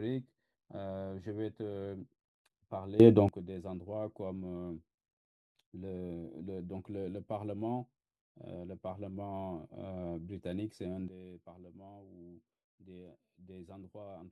historiques, euh, je vais te parler donc des endroits comme euh, le, le- donc le, le Parlement. Euh, le Parlement euh, britannique, c'est un des parlements ou des, des endroits, en